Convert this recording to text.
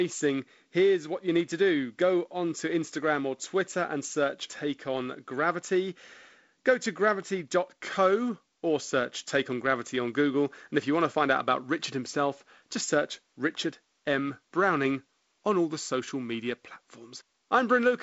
racing, here's what you need to do go onto Instagram or Twitter and search Take On Gravity. Go to gravity.co or search Take On Gravity on Google. And if you want to find out about Richard himself, just search Richard M. Browning on all the social media platforms. I'm Bryn Lucas,